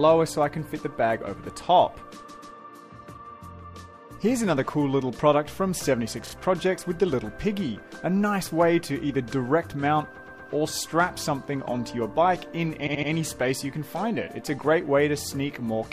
lower so I can fit the bag over the top. Here's another cool little product from 76 Projects with the Little Piggy. A nice way to either direct mount or strap something onto your bike in any space you can find it. It's a great way to sneak more